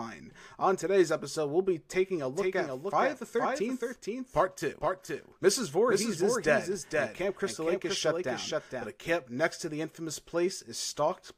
spine. On today's episode, we'll be taking a look at Friday the 13th, Part 2. Mrs. Voorhees is dead, and Camp Crystal Lake is shut down, but a camp next to the infamous place is stalked